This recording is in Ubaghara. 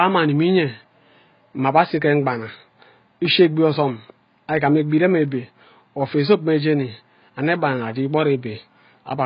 mma anim nyen mma mbe ase ghe ngbana ishie egbi ozom ari igiam egbi irem ebe ofe zob mene jeni anno bana aje ikpod ebe abe